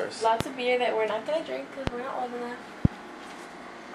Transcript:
ours. Lots of beer that we're not gonna drink because we're not old enough.